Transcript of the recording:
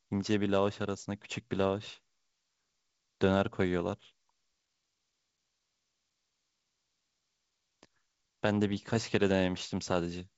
ince bir lavaş arasına küçük bir lavaş döner koyuyorlar. Ben de birkaç kere denemiştim sadece.